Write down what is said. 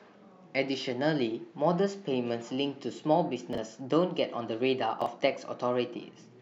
additionally modest payments linked to small business don't get on the radar of tax authorities